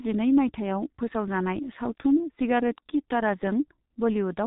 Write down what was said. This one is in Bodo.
जिनै मायथायाव फोसावजानाय सावथुन सिगारेट की तरहजों बलीवुडआव